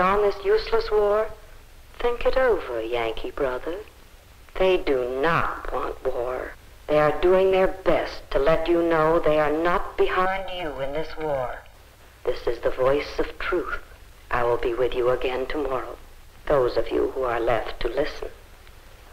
on this useless war? Think it over, Yankee brother. They do not want war. They are doing their best to let you know they are not behind you in this war. This is the voice of truth. I will be with you again tomorrow, those of you who are left to listen.